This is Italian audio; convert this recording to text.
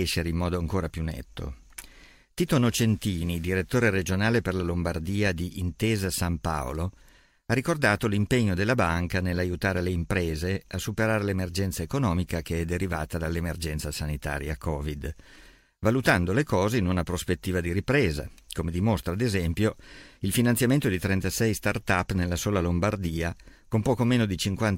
crescere in modo ancora più netto? Tito Nocentini, direttore regionale per la Lombardia di Intesa San Paolo, ha ricordato l'impegno della banca nell'aiutare le imprese a superare l'emergenza economica che è derivata dall'emergenza sanitaria Covid, valutando le cose in una prospettiva di ripresa, come dimostra ad esempio il finanziamento di 36 start-up nella sola Lombardia con poco meno di 50